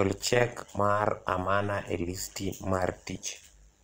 chek mar amana e listi mar tich